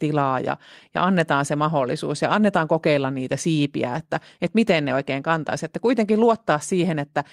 tilaa ja, ja annetaan se mahdollisuus ja annetaan kokeilla niitä siipiä, että, että miten ne oikein kantaisi. Että kuitenkin luottaa siihen, että,